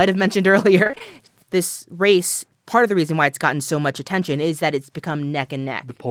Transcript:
have mentioned earlier, this race. Part of the reason why it's gotten so much attention is that it's become neck and neck. The polls